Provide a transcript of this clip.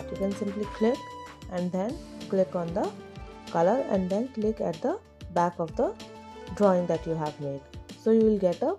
You can simply click and then click on the color and then click at the back of the drawing that you have made. So you will get a